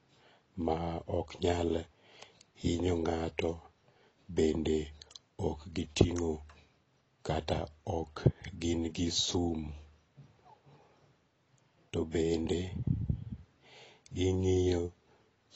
ma ok nyal hinyo nga'to bende ok gitingo' bende ok gin gi sum, to bende ging'yo